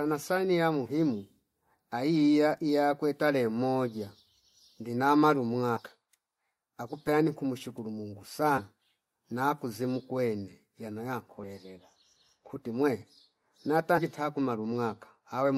sana sani ya muhimu aiiya iyakwe talehe moja ndina malu mwaka akupele yani kumushukuru Mungu sana nakuzi mukwene yano ya kolelela kuti mwe natanji chaku malu mwaka